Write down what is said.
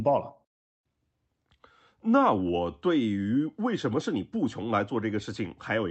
报了。那我对于为什么是你布琼来做这个事情，还有一